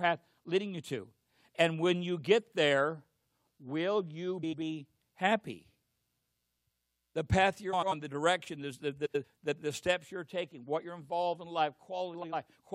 path leading you to? And when you get there, will you be happy? The path you're on, the direction, the, the, the, the steps you're taking, what you're involved in life, quality life,